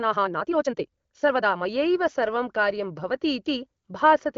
नाति रोचन्ते। सर्वदा मयैव सर्वं कार्यं भवति इति भासते।